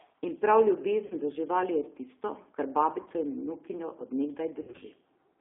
In prav ljubezen do živali je tisto, kar babico in vnukinjo od nekdaj druži.